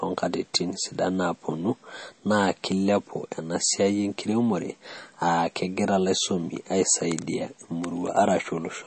nkatitin sidan naaponu naa keiliapu ana siaai enkiremore aa kegira laisomi aaisaidia emurrua arashu olosho